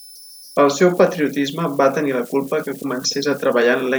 El seu patriotisme va tenir la culpa que comences a treballar en la